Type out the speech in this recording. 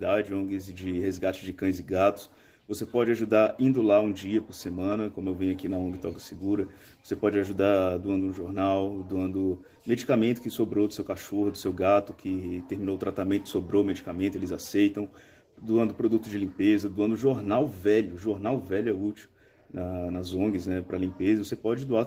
cidade, ONGs de resgate de cães e gatos. Você pode ajudar indo lá um dia por semana, como eu venho aqui na ONG Toca Segura. Você pode ajudar doando um jornal, doando medicamento que sobrou do seu cachorro, do seu gato, que terminou o tratamento, sobrou medicamento, eles aceitam. Doando produto de limpeza, doando jornal velho. Jornal velho é útil nas ONGs né, para limpeza. Você pode doar